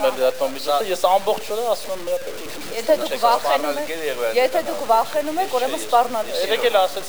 ելի հատվա միջոցը, ես ամբողջ օրը ասում եմ մի հատ եկեք էլ տեսնենք։ Եթե դուք վախենում եք, ուրեմն սպառնալիք է։ Եկեք էլ ասացի,